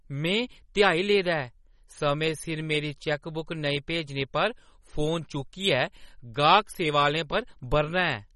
में ध्याई लेदा ऐ समें सिर मेरी चैक्कबुक नेईं भेजने पर फोन चुक्कियै गाह्‌क सेवा आह्‌लें पर ब'रना ऐ ।